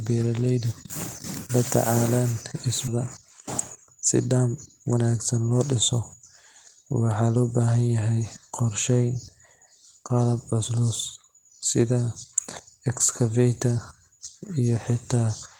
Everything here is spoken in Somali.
si dam wanagsan loo diso waxaa loo bahan yahay iskashin iyo qalab muhiim ah sida excavator